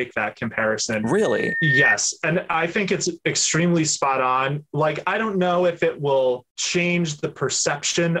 make that comparison. Really? Yes. And I think it's extremely spot on. Like, I don't know if it will change the perception